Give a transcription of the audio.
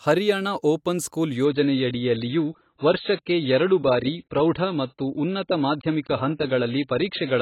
Haryana open school ಯೋಜನೆಯಡಿಯಲ್ಲಿಯೂ ವರ್ಷಕ್ಕೆ ಎರಡು ಬಾರಿ ಪ್ರೌಢ ಮತ್ತು ಉನ್ನತ ಮಾಧ್ಯಮಿಕ ಹಂತಗಳಲ್ಲಿ ಪರೀಕ್ಷೆಗಳನ್ನು